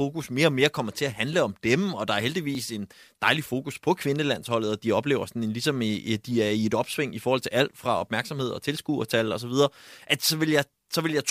fokus mere og mere kommer til at handle om dem, og der er heldigvis en dejlig fokus på kvindelandsholdet, og de oplever sådan en, ligesom i, de er i et opsving i forhold til alt fra opmærksomhed og tilskuertal og så videre, at så vil jeg så vil jeg